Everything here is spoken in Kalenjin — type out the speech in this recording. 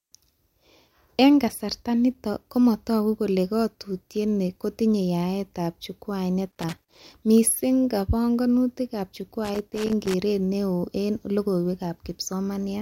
Eng kasarta nito komataku kole katutiet ni kotinye yaetab chukwait netaa, mising nga banganutikab chukwait eng keret neo eng logoiwekab kipsomaniat